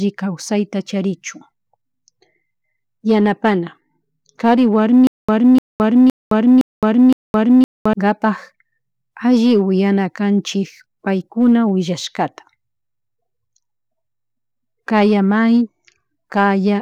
kawsayta charichu yanapana. Kari, warmi, yanapankapak alli wiyana kanchik paykuna willashkata. Kaya may kayaka